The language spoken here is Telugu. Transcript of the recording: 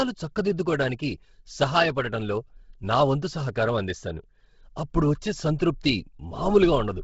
చక్కదిద్దుకోడానికి సహాయపడటంలో నా వంతు సహకారం అందిస్తాను. అప్పుడు వచ్చే సంతృప్తి మామూలుగా ఉండదు!